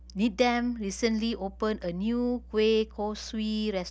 Needham recently opened a new kueh kosui